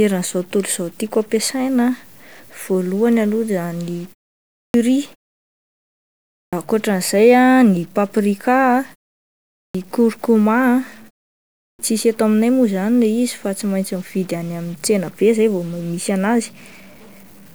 eran'izao tontolo izao tiako ampiasaina voalohany aloha izany curry, akoatran'izay de ny paprika, korkoma tsisy eto aminay mo izany ilay izy fa tsy maintsy mividy any amin'ny tsena be izay vo m-misy anazy,